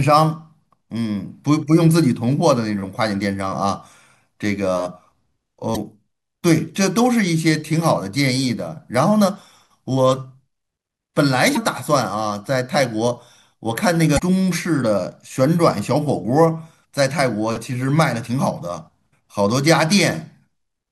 商，嗯，不不用自己囤货的那种跨境电商啊，这个，哦，对，这都是一些挺好的建议的。然后呢，我本来想打算啊，在泰国，我看那个中式的旋转小火锅儿在泰国其实卖的挺好的，好多家店